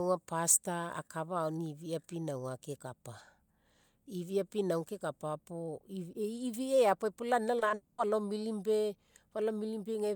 pastor akafa ifia pinauga kekapa. Ifia pinauga kekapa puo, e'i ifia eapa puo lau anina lani fa lao milne bay, fa lao milne bay gae